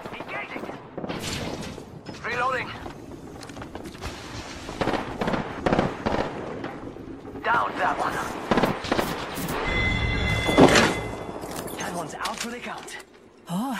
for the count. Oh,